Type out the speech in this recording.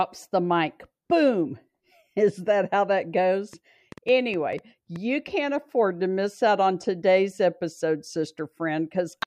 drops the mic. Boom. Is that how that goes? Anyway, you can't afford to miss out on today's episode, sister friend, because